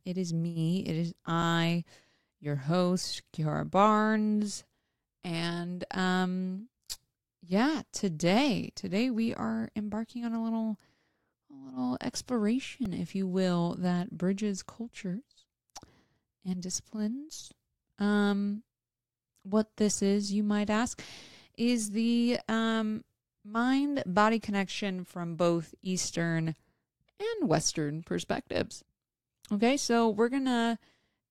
It is me, it is I, your host, Kiara Barnes. And um yeah, today, today we are embarking on a little a little exploration, if you will, that bridges cultures and disciplines. Um what this is, you might ask, is the um, mind body connection from both Eastern and Western perspectives. Okay, so we're gonna